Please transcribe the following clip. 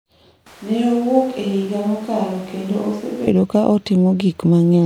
Ne owuok e higa mokalo kendo osebedo ka otimo gik mang’eny.